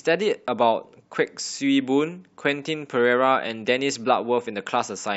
studied about Kuik Swee Boon Quentin Pereira and Dennis Bloodworth in the class